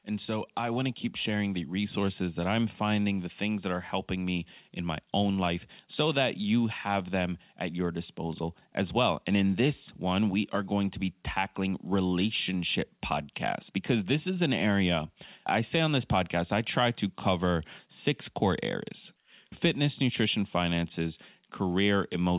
and so I want to keep sharing the resources that I'm finding, the things that are helping me in my own life, so that you have them at your disposal as well. And in this one, we are going to be tackling relationship podcasts because this is an area I say on this podcast, I try to cover six core areas fitness, nutrition, finances, career, emotional